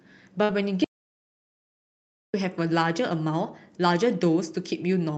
but when you get to have a larger amount larger dose to keep you